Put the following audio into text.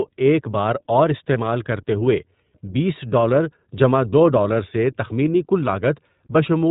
ایک بار اور استعمال کرتے ہوئے، بیس ڈالر جمع دو ڈالر سے تخمینی کل لاگت بشمول